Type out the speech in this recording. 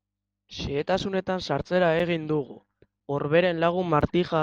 Xehetasunetan sartzera egin dugu, Orberen lagun Martija